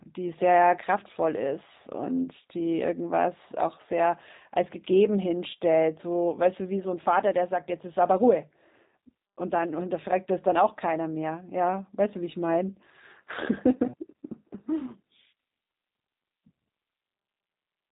die sehr kraftvoll ist und die irgendwas auch sehr als gegeben hinstellt. So, weißt du, wie so ein Vater, der sagt, jetzt ist aber Ruhe. Und dann hinterfragt das dann auch keiner mehr. Ja, weißt du, wie ich meine?